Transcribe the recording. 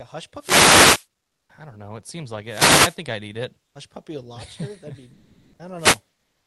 a hush puppy? I don't know. It seems like it. I mean, I think I'd eat it. Hush puppy with lobster? That'd be. I don't know.